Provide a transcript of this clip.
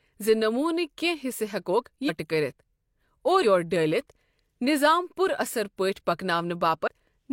زِ نمونٕكۍ كینہہ حِصہٕ ہیكہوكھ یكوٹہٕ كٔرِتھ ، اورٕ یور ڈٲِلِتھ ،نِظام پُر اثر پٲٹھۍ پكناونہٕ باپت